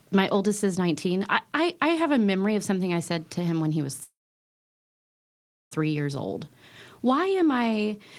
My oldest is 19. I, I, I have a memory of something I said to him when he was three years old why am I